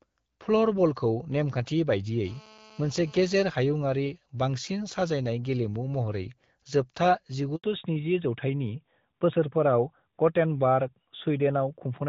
फ्ल'रबलखौ नेमखान्थि बायदियै मोनसे गेजेर हायुंआरि बांसिन साजायनाय गेलेमु महरै जोबथा 1970 जौथायनि बोसोरफोराव ग'टेनबार्ग, स्वीडोनआव खुंफुंनाय